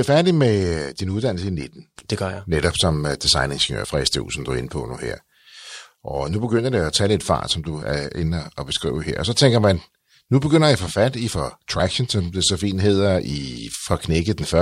færdig med din uddannelse i 19. Det gør jeg. Netop som øh, designingeniør fra STU, som du er inde på nu her. Og nu begynder det at tage lidt fart, som du er inde og beskrive her. Og så tænker man, nu begynder jeg at få fat i for traction, som det så fint hedder, i for knække den første